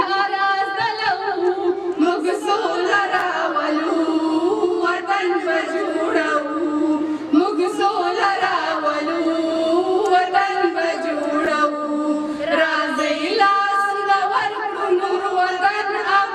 بیا راځي